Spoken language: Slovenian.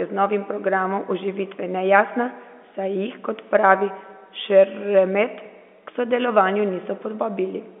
je z novim programom oživitve nejasna, saj jih, kot pravi Šeremet, k sodelovanju niso povabili.